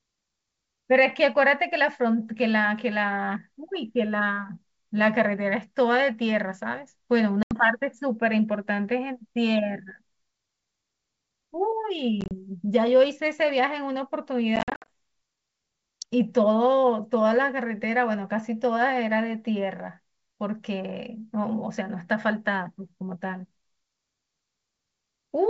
Pero es que acuérdate que la front, que la, que la, uy, que la, la carretera es toda de tierra, ¿sabes? Bueno, una parte súper importante es en tierra. Uy, ya yo hice ese viaje en una oportunidad y todo, toda la carretera, bueno, casi toda era de tierra, porque, no, o sea, no está asfaltada pues, como tal.